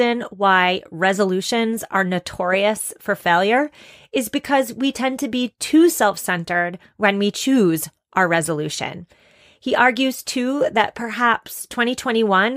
why resolutions are notorious for failure is because we tend to be too self centered when we choose our resolution. He argues too that perhaps 2021